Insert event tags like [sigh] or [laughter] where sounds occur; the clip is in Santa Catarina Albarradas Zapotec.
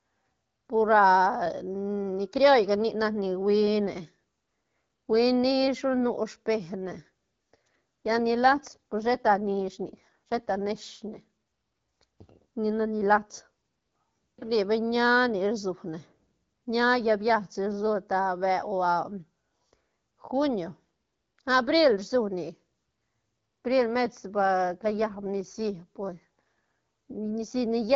Pur [hesitation] ni crioll ga nic nac huine hiu nis nu spe na lla ni lats pues sheta nish nic sheta nesh ne ni na ni lats [noise] rni beñ ña nic rsune ña llaä biats rsu ta bau a junio ah abril rsu nic abril mertis ba ca llab nicií pues nicií ni